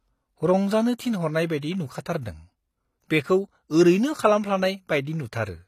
रंजानो थिनहरनाय बायदि नुखाथारदों, बेखौ ओरैनो खालामफ्लानाय बायदि नुथारो!